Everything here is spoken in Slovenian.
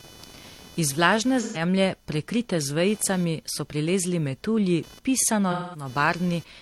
Iz vlažne zemlje, prekrite z vejicami, so prilezli metulji, pisano raznobarvni,